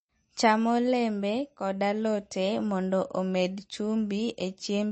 Cham olembe kod alote mondo omed chumbi e chiembi